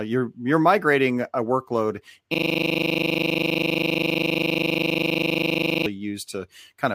you're you're migrating a workload used to kind